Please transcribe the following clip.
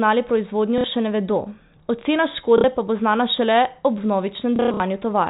zagnali proizvodnjo, še ne vedo, ocena škode pa bo znana šele ob vnovičnem delovanju